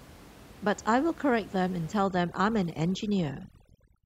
but I will correct them and tell them I'm an engineer